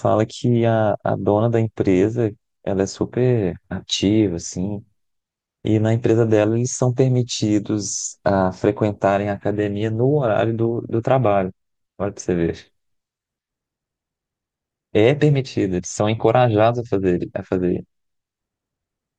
fala que a, a dona da empresa, ela é super ativa, assim. E na empresa dela, eles são permitidos a frequentarem a academia no horário do, do trabalho. Olha pra você ver. É permitido, eles são encorajados a fazer, a fazer.